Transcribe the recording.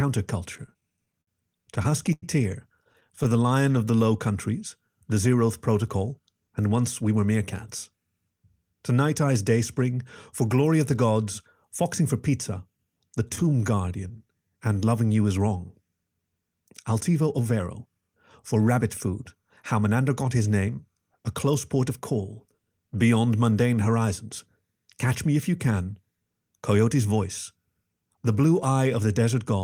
Counterculture, to Huskyteer for The Lion of the Low Countries, The Zeroth Protocol, and Once We Were Meerkats, to Night Eye's Dayspring for Glory of the Gods, Foxing for Pizza, The Tomb Guardian, and Loving You Is Wrong, Altivo Overo for Rabbit Food, How Menander Got His Name, a close port of call, beyond mundane horizons. Catch me if you can. Coyote's voice. The blue eye of the desert god.